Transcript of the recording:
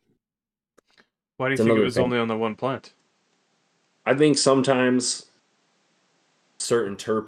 Why do you think it was thing. only on the one plant? I think sometimes certain